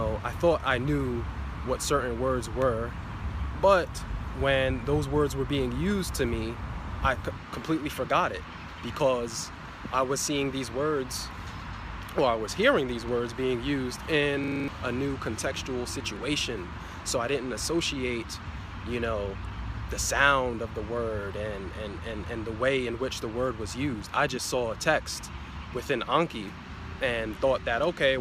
know, I thought I knew what certain words were, but when those words were being used to me, I completely forgot it because I was seeing these words, or I was hearing these words being used in a new contextual situation. So I didn't associate, you know, the sound of the word and, and, and, and the way in which the word was used. I just saw a text within Anki and thought that, okay,